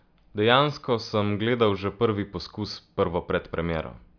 Dejansko sem gledal že prvi poskus, prvo predpremiero.